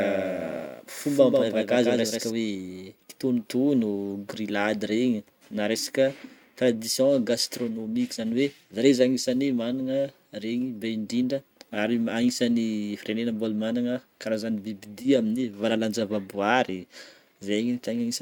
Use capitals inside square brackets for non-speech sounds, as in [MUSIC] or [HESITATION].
magnanafomba mampiavaka azy amin'ny resaka hoe kitonotono, grillade regny na resaka tradition gastronomique zany hoe zare zegny agnisan'ny magnana regny be indrindra ary [HESITATION] agnisan'ny firenena mbôla magnana karazan'ny bibidia amin'ny valalan-java-boary, zegny tegna agnisan'ny